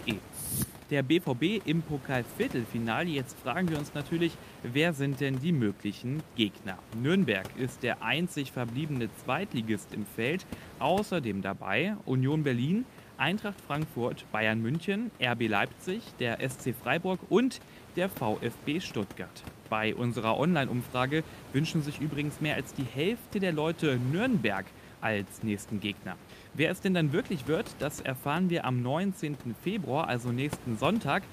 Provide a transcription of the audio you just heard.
der BVB im Pokalviertelfinale. Jetzt fragen wir uns natürlich, wer sind denn die möglichen Gegner? Nürnberg ist der einzig verbliebene Zweitligist im Feld. Außerdem dabei Union Berlin, Eintracht Frankfurt, Bayern München, RB Leipzig, der SC Freiburg und der VfB Stuttgart. Bei unserer Online-Umfrage wünschen sich übrigens mehr als die Hälfte der Leute Nürnberg als nächsten Gegner. Wer es denn dann wirklich wird, das erfahren wir am 19. Februar, also nächsten Sonntag.